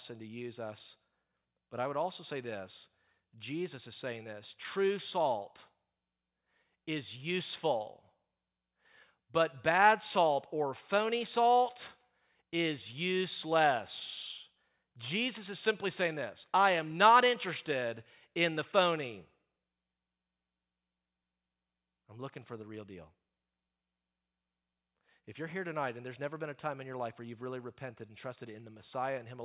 and to use us. But I would also say this Jesus is saying this true salt is useful, but bad salt or phony salt is useless. Jesus is simply saying this I am not interested in the phony. I'm looking for the real deal. If you're here tonight and there's never been a time in your life where you've really repented and trusted in the Messiah and Him